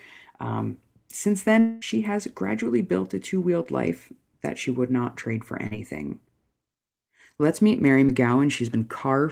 um, since then she has gradually built a two wheeled life that she would not trade for anything. Let's meet Mary McGowan. She's been car